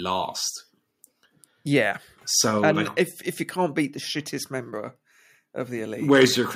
lost. Yeah. So and like, if if you can't beat the shittest member of the elite, where's your